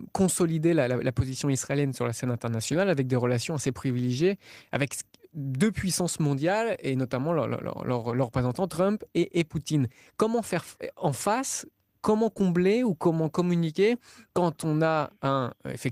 consolider la, position israélienne sur la scène internationale avec des relations assez privilégiées avec deux puissances mondiales et notamment leurs leur, leur, représentants Trump et, Poutine. Comment faire en face comment combler ou comment communiquer quand on a un,